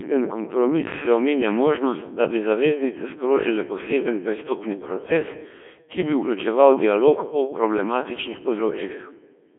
kompromis se omenja možnost, da bi zaveznice sprožile poseben pristopni proces, ki bi vključeval dialog o problematičnih področjih.